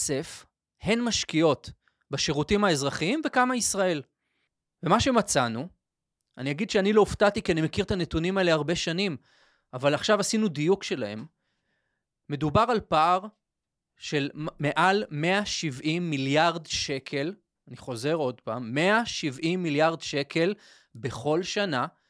כסף הן משקיעות בשירותים האזרחיים וכמה ישראל. ומה שמצאנו, אני אגיד שאני לא הופתעתי כי אני מכיר את הנתונים האלה הרבה שנים, אבל עכשיו עשינו דיוק שלהם. מדובר על פער של מעל 170 מיליארד שקל, אני חוזר עוד פעם, 170 מיליארד שקל בכל שנה